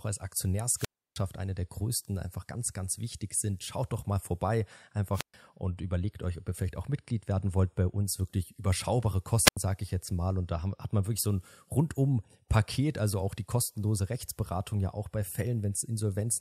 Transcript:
als Aktionärsgemeinschaft eine der größten einfach ganz, ganz wichtig sind. Schaut doch mal vorbei einfach und überlegt euch, ob ihr vielleicht auch Mitglied werden wollt bei uns. Wirklich überschaubare Kosten, sage ich jetzt mal. Und da hat man wirklich so ein Rundum-Paket, also auch die kostenlose Rechtsberatung ja auch bei Fällen, wenn es Insolvenzen